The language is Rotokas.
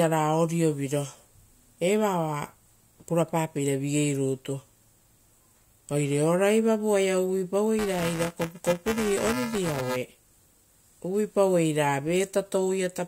ra orioviro, eva oa purapeira vigei rutu. Oire o raivavu oia uvuipau ra eira kopukopuri ori aue, uvuipauei ra veta touia